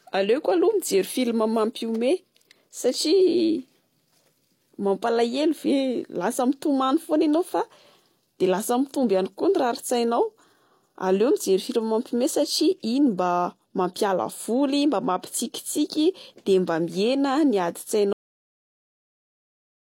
Aleoko aloha mijery filma mampihomehy satria mampalahelo ve, lasa mitomany foana enao, fa de lasa mitombo ihany koa ny rarin-tsainao. Aleo mijery mampihomehy satria iny mba mampiala voly. Mba mampitsikitsiky, de mba mihena ny adi-tsainao